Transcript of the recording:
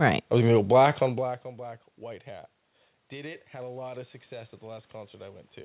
Right. I was gonna go black on black on black, white hat. Did it. Had a lot of success at the last concert I went to.